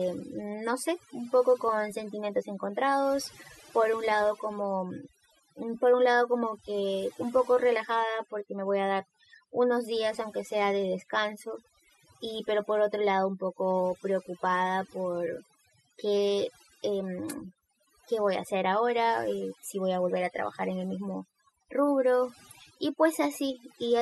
mm, no sé, un poco con sentimientos encontrados, por un lado como... mm, Por un lado como que un poco relajada porque me voy a dar unos días, aunque sea de descanso, y pero por otro lado un poco preocupada por qué, em, qué voy a hacer ahora, eh, si voy a volver a trabajar en el mismo rubro. Y pues así, y ha